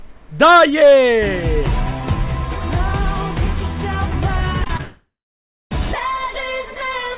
Dai!